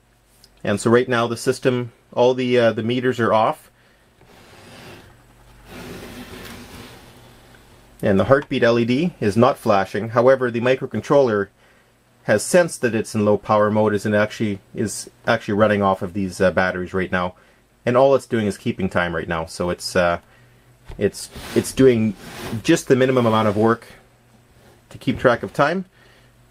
And so right now the system, all the, uh, the meters are off. And the heartbeat LED is not flashing. However, the microcontroller has sensed that it's in low power mode is actually is actually running off of these uh, batteries right now. And all it's doing is keeping time right now. So it's uh, it's it's doing just the minimum amount of work to keep track of time.